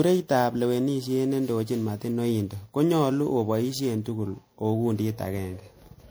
Kobureitab lewenisiet nendochin Martin Oindo, konyolu oboishe tugul ko okundit agenge.